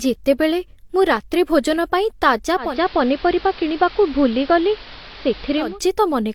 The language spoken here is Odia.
ଯେତେବେଳେ ମୁଁ ରାତ୍ରିଭୋଜନ ପାଇଁ ତାଜା ପନିପରିବା କିଣିବାକୁ ଭୁଲିଗଲି, ସେଥିରେ ମୁଁ ଲଜ୍ଜିତ